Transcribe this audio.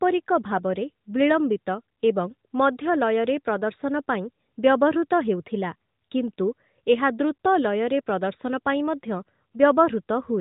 ପାରମ୍ପାରିକ ଭାବରେ ବିଳମ୍ବିତ ଏବଂ ମଧ୍ୟ ଲୟରେ ପ୍ରଦର୍ଶନ ପାଇଁ ବ୍ୟବହୃତ ହେଉଥିଲା, କିନ୍ତୁ ଏହା ଦ୍ରୁତ ଲୟରେ ପ୍ରଦର୍ଶନ ପାଇଁ ମଧ୍ୟ ବ୍ୟବହୃତ ହୁଏ